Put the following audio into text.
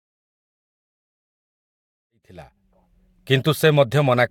ପାଇଁ ଶାହ୍‌ରୁଖ୍ ଖାନ୍‌ଙ୍କୁ ଅନୁରୋଧ କରାଯାଇଥିଲା, କିନ୍ତୁ ସେ ମଧ୍ୟ ମନା